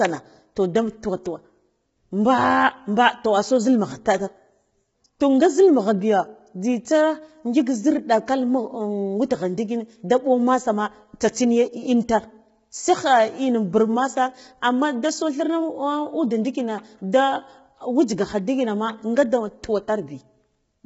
toh da tuwo tuwo bna bna toh aso zil mughe tar to nga zil mugha biya jzitsa ngik zir ɗakal witgha ndikina da mbu masa me tsitsin ya intar sigha inna bar masa amma deso thirna ude ndikina da wujga kha ndiki na ma nga tuwa tar bi